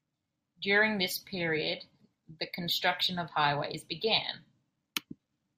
During this period, the construction of highways began.